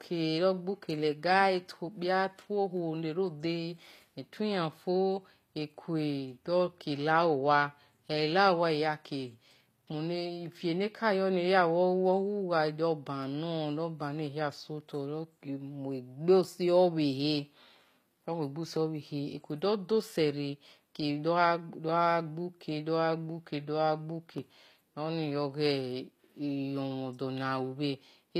etuo-kpia ti okhuo egha gi tui-yan fo ebhe dokiela uwo wa egha ha-uwo wani eneka yo, ekie do-banor do kie muegbose obhe he ekue do-dosere ekiedho gha gbu ke oni oge ilomhon-dona hu-bhe